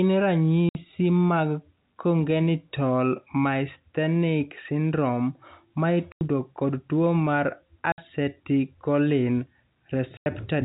ranyisi mag Congenital myasthenic syndrome maitudo kod tuo mar acetylcholine receptor